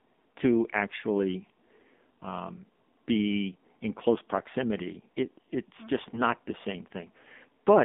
to actually um, be in close proximity, it it's just not the same thing. But